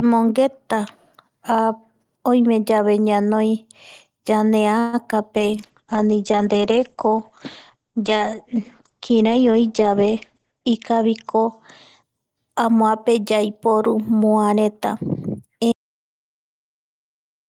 Yemongeta anivi oimeyave ñanoi ñaneakape ani yandereko kirai oï yave ikaviko amoape yaiporu moa reta